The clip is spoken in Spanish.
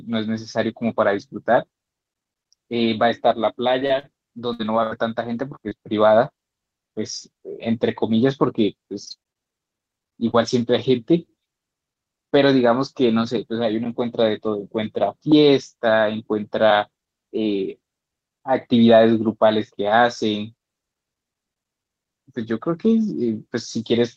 no es necesario como para disfrutar. Eh, va a estar la playa, donde no va a haber tanta gente porque es privada, pues eh, entre comillas, porque pues igual siempre hay gente, pero digamos que no sé, pues ahí uno encuentra de todo, encuentra fiesta, encuentra... eh, actividades grupales que hacen, Pues yo creo que eh, pues si quieres